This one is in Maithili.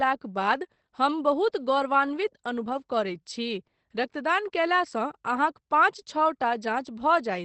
कयलाक बाद हम बहुत गौरवन्वित अनुभव करैत छी। रक्तदान कयलासँ अहाँक पाँच छओ टा जाँच भऽ जाइत